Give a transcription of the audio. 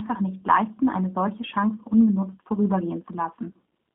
einfach nicht leisten, eine solche Chance ungenutzt vorübergehen zu lassen.